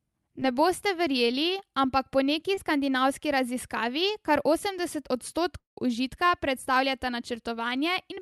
Ne boste verjeli, ampak po neki skandinavski raziskavi kar osemdeset odstotkov užitka predstavljata načrtovanje in